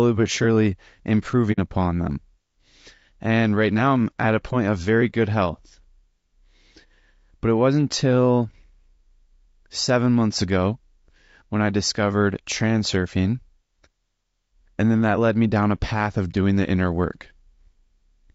but surely improving upon them. And right now I'm at a point of very good health. But it wasn't until seven months ago when I discovered transurfing. And then that led me down a path of doing the inner work.